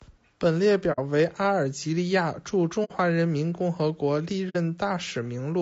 本列表为阿尔及利亚驻中华人民共和国历任大使名